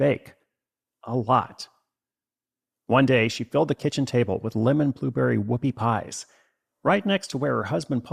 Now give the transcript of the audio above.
bake a lot. One day, she filled the kitchen table with lemon blueberry whoopie pies, right next to where her husband